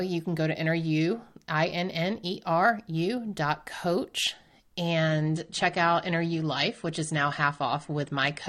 You can go to InnerU, I N N E R U dot coach and check out InnerU Life, which is now half off with my